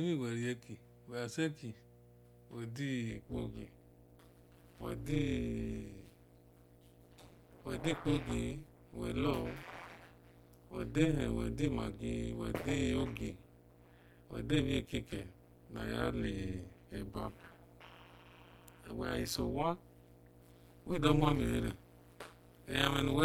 mhi wel rie ki mel gha se̠ ki wel di kpogi wel di wel lor wel de-hen wel di-maggi wel di-ogi wel de-mhie-ke-ke na ya hi eba wel ghai sowa wi dor mua-mel yeren elamhen nuwel